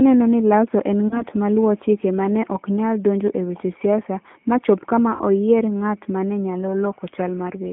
neno ni Lasso en ng'at maluwo chike ma ne ok nyal donjo e weche siasa ma chop kama oyier ng'at ma ne nyalo loko chal mar